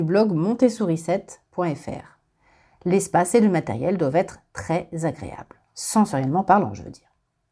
blog montessori7.fr. L'espace et le matériel doivent être très agréables, sensoriellement parlant, je veux dire.